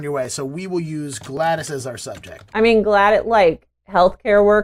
your way. So we will use Gladys as our subject. I mean, glad it like healthcare